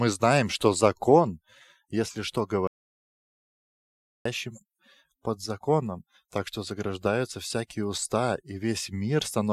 мы знаем, что закон, если что говорит, состоящим под законом, так что заграждаются всякие уста, и весь мир